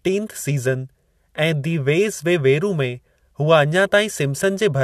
fifteenth season ऐं the way we were में हूअ अञा ताईं सिम्पसन जे